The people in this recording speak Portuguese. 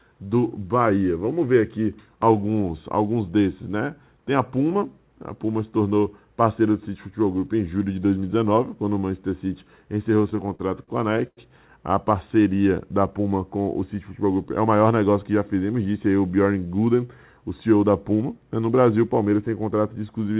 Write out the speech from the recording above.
do Bahia. Vamos ver aqui alguns, alguns desses, né? Tem a Puma, a Puma se tornou parceira do City Futebol Group em julho de 2019, quando o Manchester City encerrou seu contrato com a Nike a parceria da Puma com o City Football Group é o maior negócio que já fizemos, disse aí o Bjorn Gooden, o CEO da Puma. É, no Brasil, o Palmeiras tem contrato de exclusividade